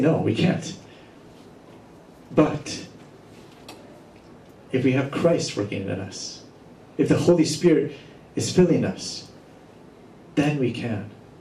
no, we can't. But if we have Christ working in us, if the Holy Spirit is filling us, then we can.